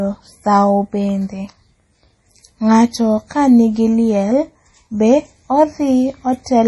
sawo bende. Ng'ato kanigiliel be odhi otelo